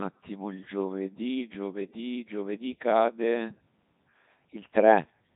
attimo il giovedì, giovedì, giovedì cade il 3,